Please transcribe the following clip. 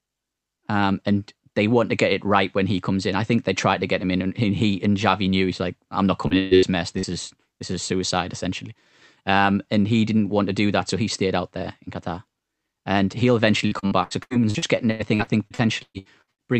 Um, and they want to get it right when he comes in. I think they tried to get him in, and he and Xavi knew he's like, I'm not coming into this mess. This is this is suicide essentially. Um, and he didn't want to do that, so he stayed out there in Qatar. And he'll eventually come back. So Koeman's just getting everything. I think potentially bringing